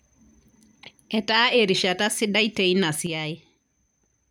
Etaa erishata sidai teina siai.